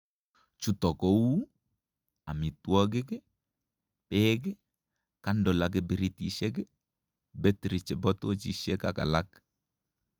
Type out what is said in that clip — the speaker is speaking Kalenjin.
Chuto kouu: amitwokik, beek, candle ak kibiritishek, battery chebo tojishek ak alak